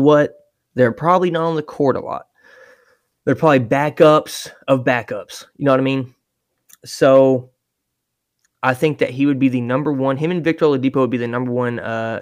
what? They're probably not on the court a lot they're probably backups of backups. You know what I mean? So I think that he would be the number one. Him and Victor Oladipo would be the number one, uh,